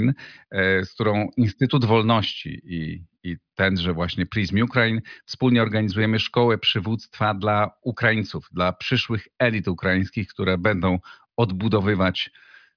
z którą Instytut Wolności i, i tenże właśnie Prism Ukraine wspólnie organizujemy szkołę przywództwa dla Ukraińców, dla przyszłych elit ukraińskich, które będą odbudowywać